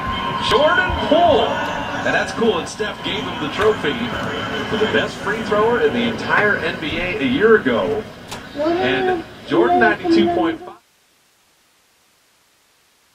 Jordan Poole. And that's cool, and Steph gave him the trophy for the best free thrower in the entire NBA a year ago. And Jordan 92.5, Steph 92.3.